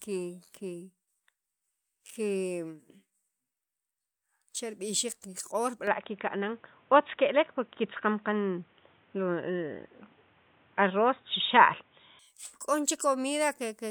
kiki ki > che rib'ixiik q'or b'la' kika'anan otz ke'lek por que kitzaqan kaan arroz chixa'l k'o jun chek comida